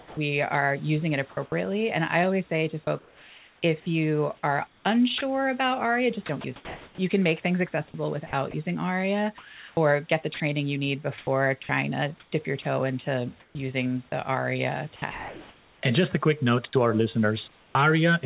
we are using it appropriately. And I always say to folks, if you are unsure about ARIA, just don't use it. You can make things accessible without using ARIA or get the training you need before trying to dip your toe into using the ARIA tags. And just a quick note to our listeners ARIA